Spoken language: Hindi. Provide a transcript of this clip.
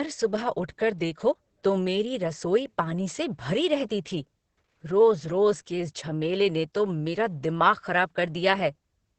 सुबह उठकर देखो तो मेरी रसोई पानी से भरी रहती थी। रोज़ रोज़ के इस झमेले ने तो मेरा दिमाग ख़राब कर दिया है।